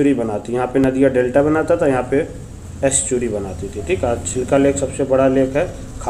बनाती यहाँ पे नदियाँ डेल्टा बनाता था यहाँ पे एस्चुरी बनाती थी ठीक है छिलका लेक सबसे बड़ा लेक है